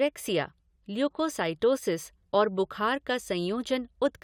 anorexia, leukocytosis और बुखार का संयोजन